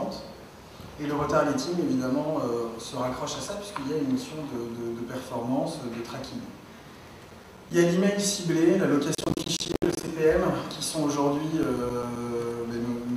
vente. Et le retard évidemment, euh, se raccroche à ça puisqu'il y a une notion de, performance, de tracking. Il y a l'email ciblé, la location de fichiers, le CPM, qui sont aujourd'hui euh, ben,